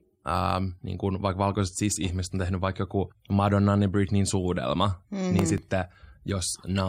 ähm, niin kuin vaikka valkoiset sis-ihmiset on tehnyt vaikka joku Madonna ja Britneyin suudelma, mm-hmm. niin sitten jos